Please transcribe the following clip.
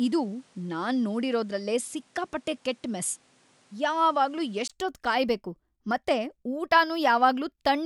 ಇದು ನಾನ್ ನೋಡಿರೋದ್ರಲ್ಲೇ ಸಿಕ್ಕಾಪಟ್ಟೆ ಕೆಟ್ಟ ಮೆಸ್. ಯಾವಾಗ್ಲೂ ಎಷ್ಟೊತ್ತ್ ಕಾಯ್ಬೇಕು ಮತ್ತೆ ಊಟನೂ ಯಾವಾಗ್ಲೂ